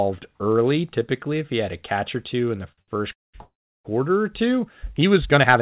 early, typically if he had a catch or two in the first quarter or two, he was going to have an okay game, maybe even a very good